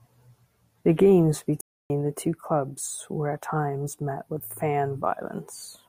The games between the two clubs were at times met with fan violence.